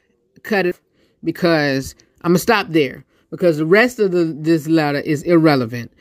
cut it because I'm gonna stop there because the rest of the, this letter is irrelevant